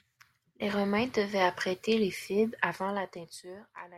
Les Romains devaient apprêter les fibres avant la teinture à